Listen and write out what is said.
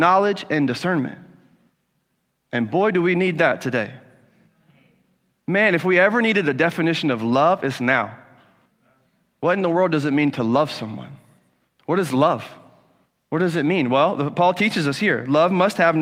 knowledge and discernment. And boy, do we need that today. Man, if we ever needed a definition of love, it's now. What in the world does it mean to love someone? What is love? What does it mean? Well, Paul teaches us here love must have